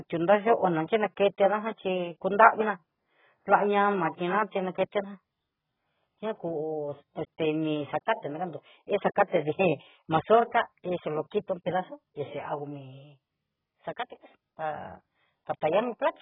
nrayona chi nakena chí kundavina, nrá ña ti matinati naketena ka ku este mi sacate nakandó, nes sacate de mazorca, ese lo kito un pedazo y ese mi zacate pues para tallar mi plato